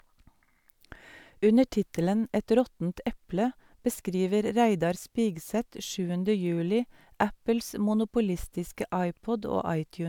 Under tittelen "Et råttent eple" beskriver Reidar Spigseth 7. juli Apples monopolistiske iPod- og